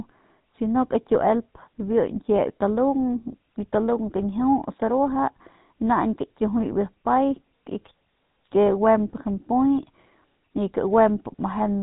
si kakiuelp biu ñkie talung biu talung kañjiuts ruaja naañ kakiujuly biu dapay kaguemp kampuy y kaguemp meje